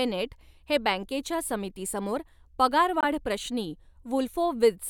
Bennett हे बॅंकेच्या समितीसमोर पगारवाढप्रश्नी वुल्फोवित्झ